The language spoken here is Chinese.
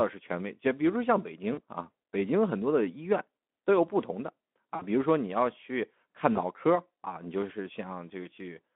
道是权威，就比如说像北京啊，北京很多的医院都有不同的啊，比如说你要去看脑科啊，你就是像这个去